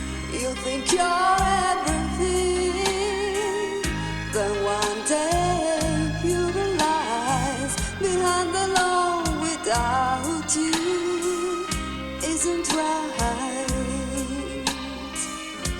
isn't right